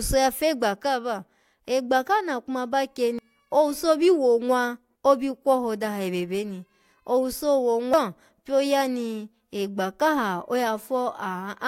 ya fegba ka ba egba ka na kuma ba kye owuso bi wonwa obi kpoho daha ebebeni owuso wonwapyo ya ni egba kaha afo-aha-afo